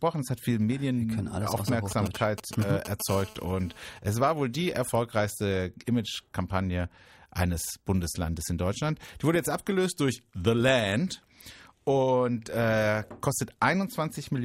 gesprochen. Es hat viel Medienaufmerksamkeit mhm. Äh, erzeugt und es war wohl die erfolgreichste Image-Kampagne eines Bundeslandes in Deutschland. Die wurde jetzt abgelöst durch The Land und äh, kostet 21